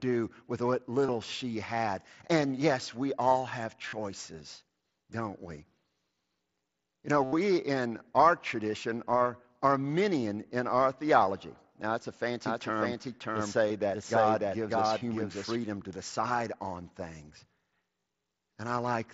do with what little she had. And yes, we all have choices, don't we? You know, we in our tradition are Arminian in our theology. Now, it's a fancy term to say that God gives us human freedom to decide on things. And I like